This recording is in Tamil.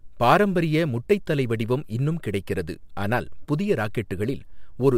பாரம்பரிய முட்டை தலை வடிவம் இன்னும் கிடைக்கிறது, ஆனால் புதிய ராக்கெட்டுகளில் ஒரு